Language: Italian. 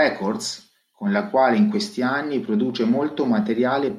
Records, con la quale in questi anni, produce molto materiale